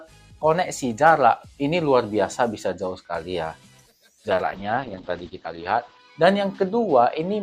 koneksi jarak ini luar biasa bisa jauh sekali ya jaraknya yang tadi kita lihat. Dan yang kedua ini